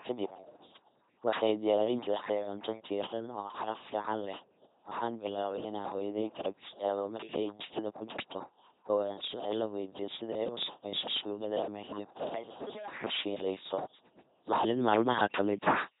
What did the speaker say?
kadib , waxay diyarinjirte cunta diiran oo caraf leh, waxan bilawe inan hoyadey qarab istago marki ay jikadha kujirto, oo an suala weydiyo sidaa ay usameyso suqada ama xilibka ushileyso, malin malmaxa kamid ah,